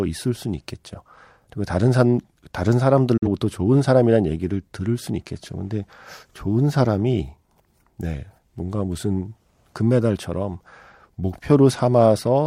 있을 수는 있겠죠. 그리고 다른 사 다른 사람들로부터 좋은 사람이란 얘기를 들을 수는 있겠죠. 근데 좋은 사람이 네, 뭔가 무슨 금메달처럼 목표로 삼아서